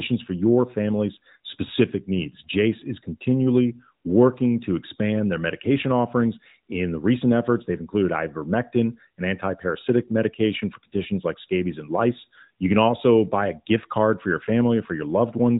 for your family's specific needs. Jase is continually working to expand their medication offerings. In the recent efforts, they've included ivermectin, an anti-parasitic medication for conditions like scabies and lice. You can also buy a gift card for your family or for your loved ones